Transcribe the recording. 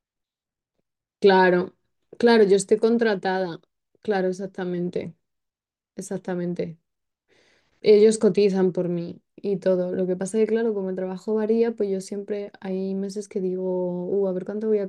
Claro, claro, yo estoy contratada. Claro, exactamente. Exactamente. Ellos cotizan por mí y todo. Lo que pasa es que, claro, como el trabajo varía, pues yo siempre hay meses que digo, uh, a ver cuánto voy a